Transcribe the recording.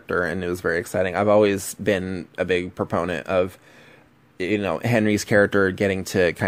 and it was very exciting. I've always been a big proponent of, you know, Henry's character getting to kind